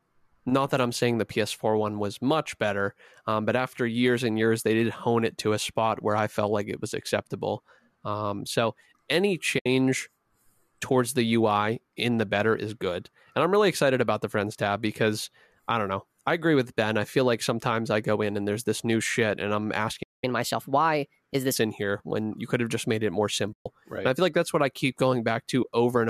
not that I'm saying the PS4 one was much better, um, but after years and years, they did hone it to a spot where I felt like it was acceptable. Um, so any change towards the UI in the better is good. And I'm really excited about the Friends tab because I don't know. I agree with Ben. I feel like sometimes I go in and there's this new shit, and I'm asking myself, why is this in here when you could have just made it more simple? Right. And I feel like that's what I keep going back to over and